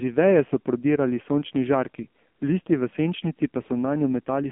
veje so prodirali sončni žarki, listi v senčnici pa so nanju metali